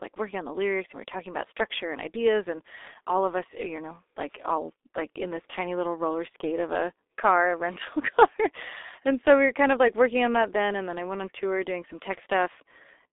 like working on the lyrics, and we are talking about structure and ideas, and all of us, you know, like all like in this tiny little roller skate of a car, a rental car, and so we were kind of like working on that then, and then I went on tour doing some tech stuff,